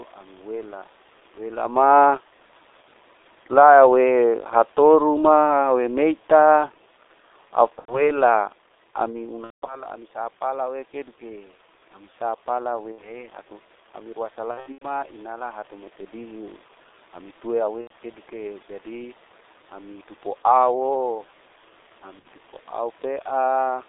ami wela, wela ma lauwe hatoru ma we meita au tawela ami wapala, ami sapala we keduke ami sapala rehe atu, ami rua saladi ma inala hatu mete dihiu ami tuhe awe keduke jadi ami dupe auo ami dupo au pea